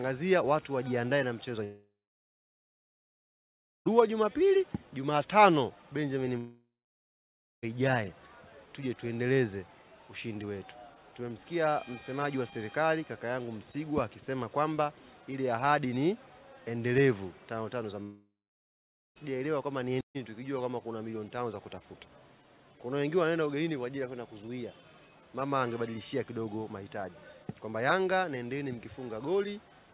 tutawatangazia watu wajiandae na mchezo dua Jumapili, Jumatano Benjamin ijae, tuje tuendeleze ushindi wetu tumemsikia msemaji wa serikali kaka yangu Msigwa akisema kwamba ile ahadi ni endelevu, tano tano za sijaelewa kama ni nini, tukijua kama kuna milioni tano za kutafuta. Kuna wengine wanaenda ugenini kwa ajili ya kwenda kuzuia, mama angebadilishia kidogo mahitaji kwamba Yanga nendeni mkifunga goli